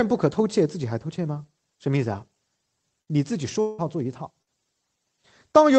不可偷窃，自己还偷窃吗？什么意思啊？你自己说套做一套。当犹